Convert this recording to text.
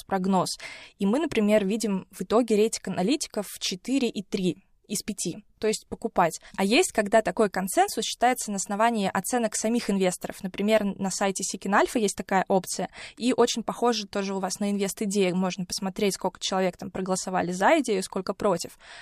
И мы, например, видим в итоге рейтинг аналитиков 4 и 3 из 5 то есть покупать. А есть, когда такой консенсус считается на основании оценок самих инвесторов. Например, на сайте Seeking Alpha есть такая опция, и очень похоже тоже у вас на инвест-идеи. Можно посмотреть, сколько человек там проголосовали за идею, сколько против.